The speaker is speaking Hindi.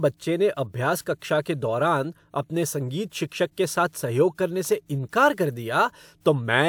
बच्चे ने अभ्यास कक्षा के दौरान अपने संगीत शिक्षक के साथ सहयोग करने से इनकार कर दिया तो मैं